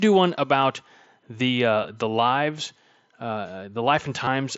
do one about the uh, the lives uh, the life and times